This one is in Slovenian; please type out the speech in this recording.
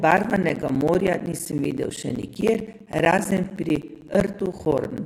obarvanega morja nisem videl še nikjer, razen pri rtu Horn.